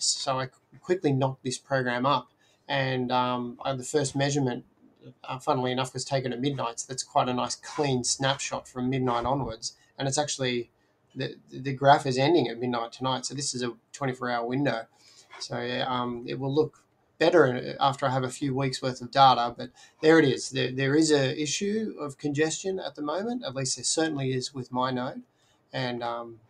So I quickly knocked this program up, and um, I, uh, the first measurement, uh, funnily enough, was taken at midnight. So that's quite a nice clean snapshot from midnight onwards, and it's actually the the graph is ending at midnight tonight. So this is a 24-hour window. So yeah, um, it will look better uh, after I have a few weeks worth of data, but there it is. There, there is an issue of congestion at the moment, at least there certainly is with my node, and um,